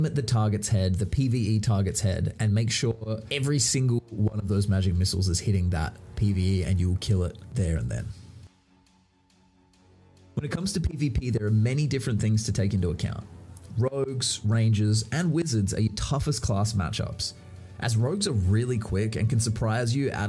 at the target's head, the PvE target's head, and make sure every single one of those magic missiles is hitting that PvE and you will kill it there and then. When it comes to PvP, there are many different things to take into account. Rogues, Rangers, and Wizards are your toughest class matchups, as rogues are really quick and can surprise you out